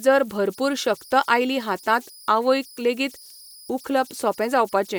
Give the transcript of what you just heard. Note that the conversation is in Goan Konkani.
जर भरपूर शक्त आयली हातांत आवयक लेगीत उखलप सोंपे जावपाचें.